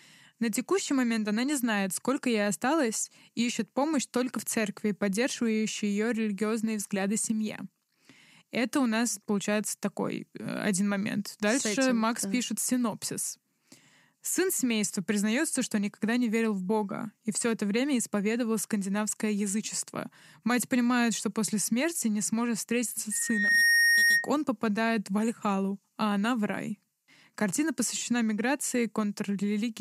На текущий момент она не знает, сколько ей осталось, и ищет помощь только в церкви, поддерживающей ее религиозные взгляды семье. Это у нас получается такой э, один момент. Дальше этим, Макс да. пишет синопсис. Сын семейства признается, что никогда не верил в Бога и все это время исповедовал скандинавское язычество. Мать понимает, что после смерти не сможет встретиться с сыном, так как он попадает в Альхалу, а она в рай. Картина посвящена миграции, контррелигии